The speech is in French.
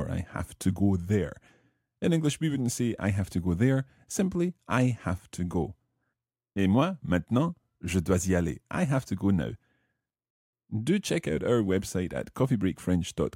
or I have to go there. In English, we wouldn't say I have to go there, simply I have to go. Et moi, maintenant, je dois y aller. I have to go now. Do check out our website at coffeebreakfrench.com